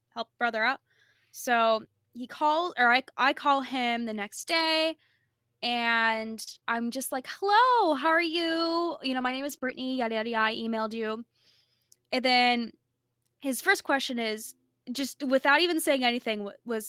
help brother out?" So he called, or I, I call him the next day, and I'm just like, hello, how are you? You know, my name is Brittany, yada, yada, yada. I emailed you. And then his first question is just without even saying anything, was,